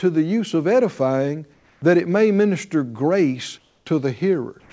to the use of edifying, that it may minister grace to the hearers.